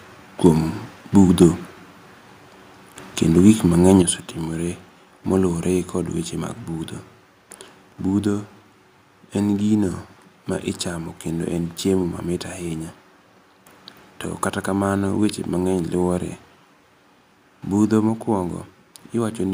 kuom budho. Kendo gik mang'eny osetimore molure gi kod weche mag pudho. Budho en gino ma ichamo kendo en chiemo mamit ahinya. To kata kamano weche mang'eny luore. Budho mokuongo iwacho ni